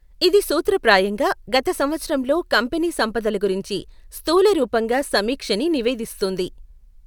ఇది సూత్ర ప్రాయంగా గత సంవత్సరంలో కంపెనీ సంపదల గురించి స్థూలరూపంగా సమీక్షని నివేదిస్తుంది.